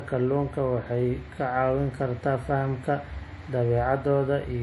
kalluunka waxay kaa caawin kartaa fahamka dabeecadooda